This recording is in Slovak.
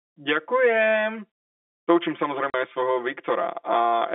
Ďakujem. To učím samozrejme aj svojho Viktora a